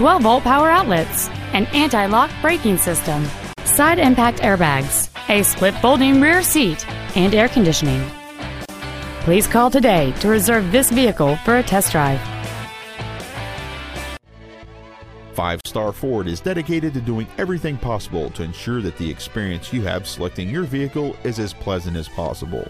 12-volt power outlets, an anti-lock braking system, side impact airbags, a split folding rear seat, and air conditioning. Please call today to reserve this vehicle for a test drive. Five Star Ford is dedicated to doing everything possible to ensure that the experience you have selecting your vehicle is as pleasant as possible.